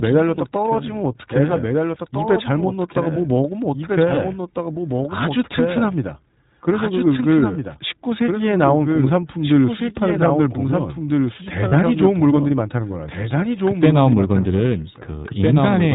비면 어떡해. 애가 매달렸다 떨어지면 어떡해. 입에 잘못 넣었다가 뭐 먹으면 어떡해. 아주 튼튼합니다. 그래서 그, 그, 19세기에 그 나온 공산품들 수집하는 사람들 보면 대단히 좋은 물건들이 많다는 걸 알 수 있어요. 그때 나온 물건들은 그 인간의